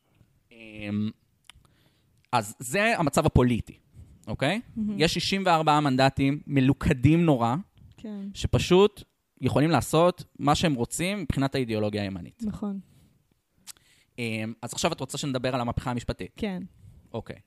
אמ, אז זה המצב הפוליטי, אוקיי? Mm-hmm. יש 64 מנדטים מלוכדים נורא, כן. שפשוט יכולים לעשות מה שהם רוצים מבחינת האידיאולוגיה הימנית. נכון. אמ, אז עכשיו את רוצה שנדבר על המהפכה המשפטית? כן. אוקיי.